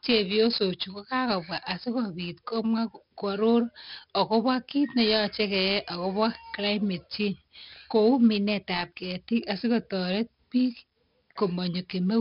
chepyosok chu kokakobwa asikobit komwa koaror akoba kit neyache keyai akobo climate change kouu minet ap ketik asikotoret biik komanyo kemeut